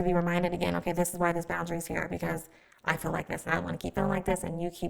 be reminded again okay this is why this boundary is here because i feel like this and i want to keep feeling like this and you keep